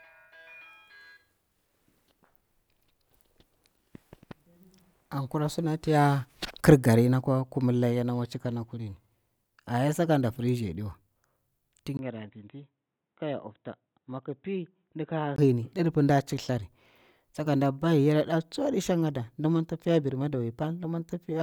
An kura sunati ya kirari ata kira kumur layya na watchi kna kulini. A yaru saka nɗa fridge a ɗiwa, mi ki pi didipa tin nɗa chikthari kaɗi ɗikimta.